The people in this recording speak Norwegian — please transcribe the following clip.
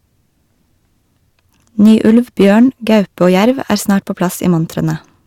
Ny ulv, bjørn, gaupe og jerv er snart på plass i montrene.